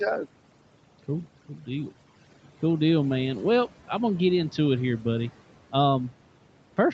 show. Cool, cool deal, cool deal, man. Well, I'm gonna get into it here, buddy. Um, first